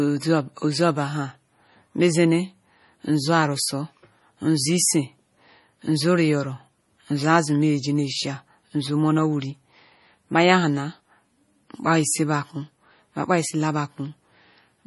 ozu oba ha me zene nzu ani shre nza ise nzu ruyoroo nzu azu nreje ne shia Nzu monor wiri mayahana Nkpa hisi batwa mak ka hisila bakwa